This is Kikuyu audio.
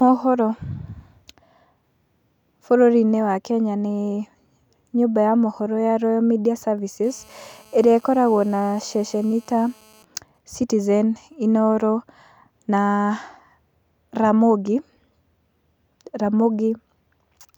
mohoro bũrũri-inĩ wa Kenya nĩ nyũmba mohoro ya Royal Media Services, ĩrĩa ĩkoragwo na ceceni ta Citizen, Inooro na Ramogi , Ramogi